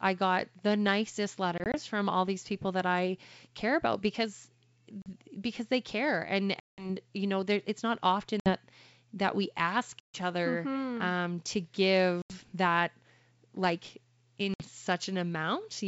I got the nicest letters from all these people that I care about because because they care and and you know there it's not often that that we ask other mm-hmm. um, to give that like in such an amount